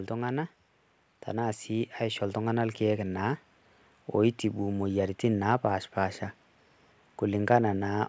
iltung'anak, tenaa si aisho ltung'anak irkeek naa, oitibu moyiaritin napashipasha, kulingana naa